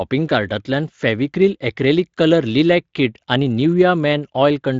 shopping कार्टांतल्यान Fevicryl acrylic colour lilac kit आनी Nivea men oil